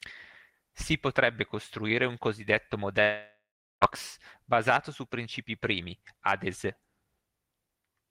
Si potrebbe costruire un cosiddetto modello white-box basato su principi primi, ad es.